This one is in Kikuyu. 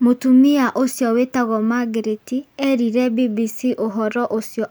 Mũtumia ũcio wĩtagwo Magreti eerire BBC ũhoro ũcio